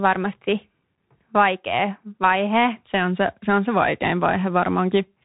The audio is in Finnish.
varmasti vaikea vaihe. Se on se, se on se vaikein vaihe varmaankin.